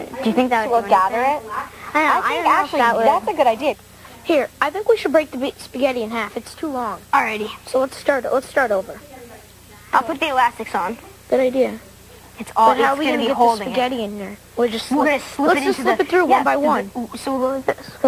do you think that would... We'll gather it? I, know, I think I actually that's a good idea. Here, I think we should break the spaghetti in half. It's too long. Alrighty. So let's start. Let's start over. I'll put the elastics on. Good idea. It's all. But how are we gonna, gonna get the spaghetti it. in there? We're just. We're gonna slip let's it just slip the, it through yeah, one by one. The, so we'll go like this.